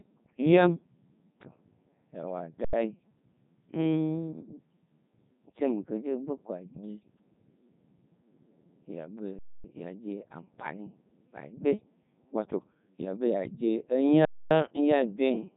wyem to yawo ai dayi n shemi ke gye ɓe kwa gyi yaɓe ya gye ampani ɓei ɓe voto yaɓe yagye enya nya bye nyi